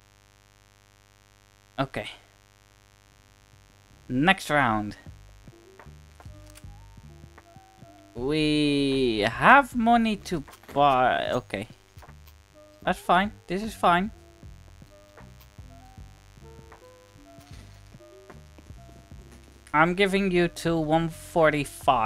Okay. Next round. We have money to buy. Okay. That's fine. This is fine. I'm giving you to 145. forty-five.